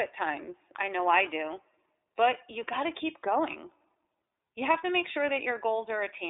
at times. I know I do. But you got to keep going. You have to make sure that your goals are